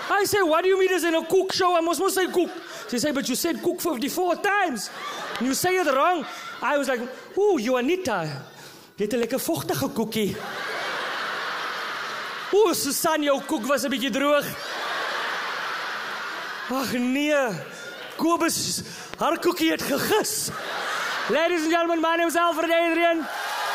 I say, what do you mean there's in a cook show? I must, must say cook. She said, but you said cook 54 times. You say it wrong. I was like, ooh, Juanita, je hebt een lekker vochtige koekie. Oeh, Susan, jouw koek was een beetje droog. Ach nee, Kobus, haar koekie het gegis. Ladies and gentlemen, my name is Alfred Adrian.